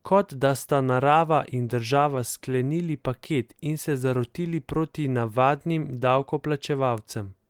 Kot da sta narava in država sklenili pakt in se zarotili proti navadnim davkoplačevalcem.